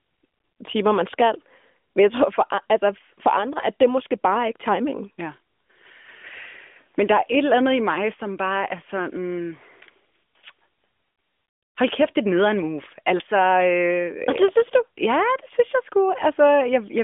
timer, man skal. Men jeg tror for, altså, for andre, at det måske bare er ikke timingen. Ja. Men der er et eller andet i mig, som bare er sådan hold kæft, det er nederen move. Altså, øh, og det synes du? Ja, det synes jeg sgu. Altså, jeg, jeg